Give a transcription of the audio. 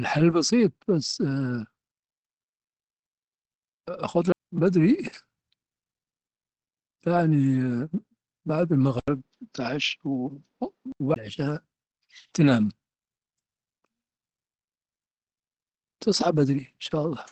بسيط، بس، خذ بدري يعني بعد المغرب تعش وبعد العشاء تنام. تصحى بدري.